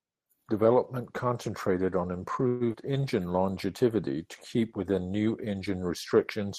Development concentrated on improving engine longevity, to keep within new engine restrictions,